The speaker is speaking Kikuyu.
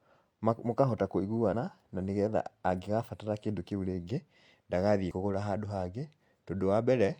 mokahota kũiguana na nĩgetha angĩkabatara kĩndũ kĩu rĩngĩ ndagathiĩ kũgũra handũ hangĩ tondũ wa mbere